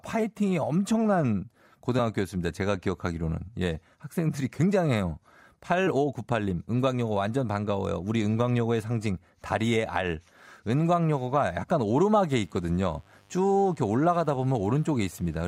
파이팅이 엄청난 고등학교였습니다. 제가 기억하기로는. 예, 학생들이 굉장해요. 8598님, 은광여고 완전 반가워요. 우리 은광여고의 상징, 다리의 알. 은광여고가 약간 오르막에 있거든요. 쭉 이렇게 올라가다 보면 오른쪽에 있습니다.